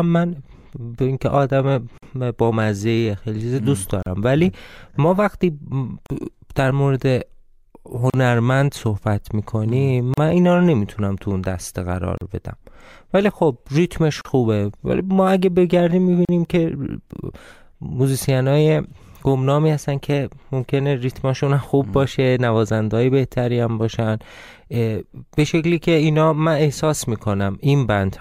من به اینکه آدم با مزه خیلی چیز دوست دارم ولی آره. ما وقتی در مورد هنرمند صحبت میکنیم من اینا رو نمیتونم تو اون دسته قرار بدم ولی خب ریتمش خوبه ولی ما اگه بگردیم میبینیم که موزیسین های گمنامی هستن که ممکنه ریتماشون خوب باشه نوازندهای بهتری هم باشن به شکلی که اینا من احساس میکنم این بند